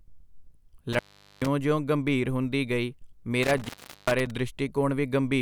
ਜਿਉਂ ਜਿਉਂ ਗੰਭੀਰ ਹੁੰਦੀ ਗਈ, ਮੇਰਾ ਦ੍ਰਿਸ਼ਟੀਕੋਣ ਵੀ ਗੰਭੀਰ